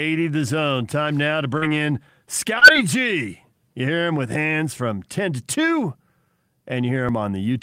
the zone. Time now to bring in Scotty G. You hear him with Hans from 10 to 2, and you hear him on the Utah